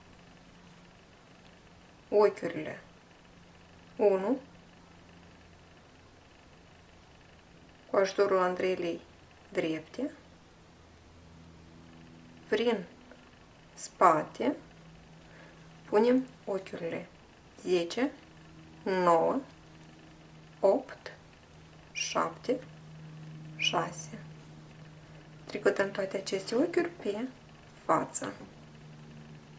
ochiurile. 1 cu ajutorul Andrei drepte prin spate punem ochiurile 10 9 8 7 6 Tricotăm toate aceste ochiuri pe față.